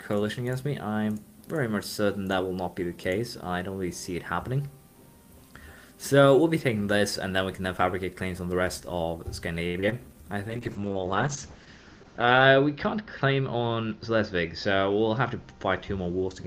coalition against me, I'm very much certain that will not be the case. I don't really see it happening. So we'll be taking this and then we can then fabricate claims on the rest of Scandinavia, I think, more or less. Uh, we can't claim on Slesvig, so we'll have to fight two more wars